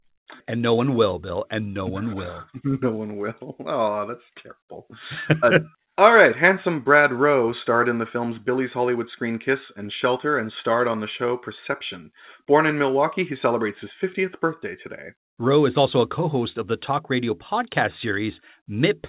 And no one will, Bill. And no one will. no one will. Oh, that's terrible. Uh, all right, handsome Brad Rowe starred in the films Billy's Hollywood Screen Kiss and Shelter and starred on the show Perception. Born in Milwaukee, he celebrates his 50th birthday today. Rowe is also a co host of the talk radio podcast series MIP